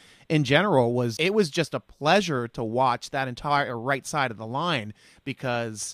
in general was it was just a pleasure to watch that entire right side of the line because